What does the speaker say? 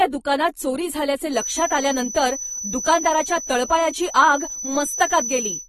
दुकानात चोरी झाल्याचे लक्षात आल्यानंतर दुकानदाराच्या तळपायाची आग मस्तकात गेली.